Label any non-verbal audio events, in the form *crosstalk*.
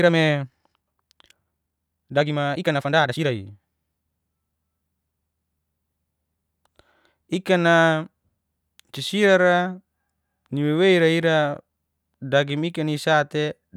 ira me *hesitation* dagima ikana fanda dasirai, ikana sisirara ni weiweira ira. Dagim ikani isa'te